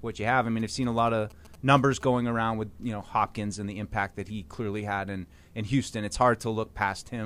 what you have. I mean, I've seen a lot of numbers going around with you know Hopkins and the impact that he clearly had in in Houston. It's hard to look past him